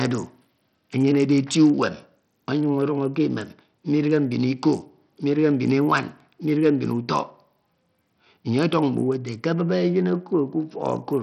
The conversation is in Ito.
enyenede eti uwem ọnyiañ ọduñọ ke anem midihe, midighe utọk. Enye odun mme owu ete kebup eyin okro ke ufok okro